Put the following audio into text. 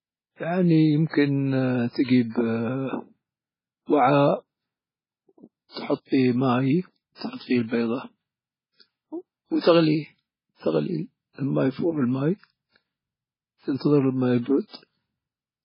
يعني يمكن تجيب وعاء وتحط فيه ماي، وتحط في البيضة، وتغليه تغليه لما يفور الماي تنتظر لما يبرد